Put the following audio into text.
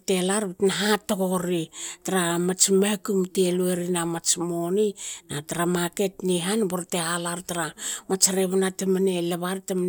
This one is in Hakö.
lar btna hatogori tra mats makum te luerrin amats moni natra maket ni han borte halartra mats rebna temne lbar temne